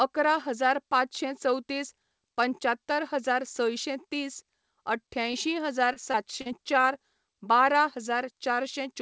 अकरा हजार पांचशें चवतीस, पंचात्तर हजार सयशें तीस, अठ्ठ्यांयशीं हजार सातशें चार, बारा हजार चारशें